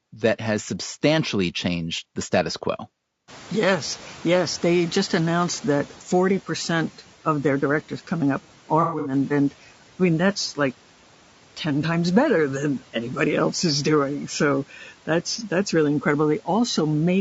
that has substantially changed the status quo. Yes, yes. They just announced that 40% of their directors coming up are women. And I mean, that's like 10 times better than anybody else is doing. So that's that's really incredible. They also make